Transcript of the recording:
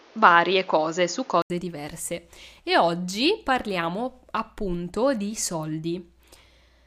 varie cose, su cose diverse. E oggi parliamo appunto di soldi.